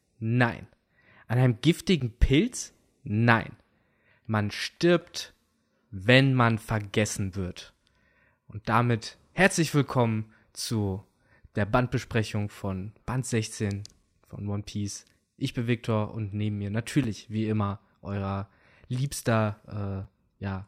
Nein. An einem giftigen Pilz? Nein. Man stirbt, wenn man vergessen wird. Und damit herzlich willkommen zu der Bandbesprechung von Band 16 von One Piece. Ich bin Viktor und neben mir natürlich wie immer euer liebster äh, ja,